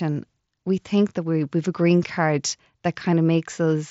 we think that we, we've a green card that kind of makes us